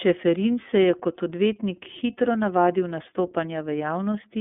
Čeferin se je kot odvetnik hitro navadil nastopanja v javnosti